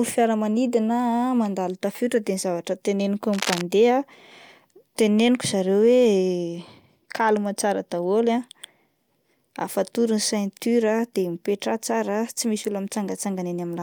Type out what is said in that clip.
fiaramanidina ah, mandalo tafiotra de ny zavatra teneniko an'ny mpandeha ah: teneniko zareo hoe kalma tsara daholo ah, afatory ny centure ah de mipetraha tsara, tsy misy olona mitsangatsangana eny amin'ny